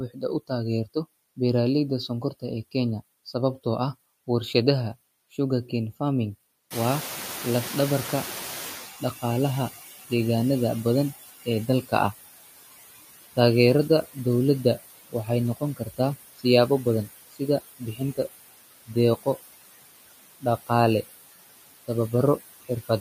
buuxda u taageerto beeraleyda sonkorta ee Kenya, sababtoo ah warshadaha sugarcane farming waa laf-dhabarka dhaqaalaha deegaanada badan ee dalka ah. Taageerada dowladda waxay noqon kartaa siyaabo badan sida bixinta deeqo dhaqaale, tababaro xirfadeed,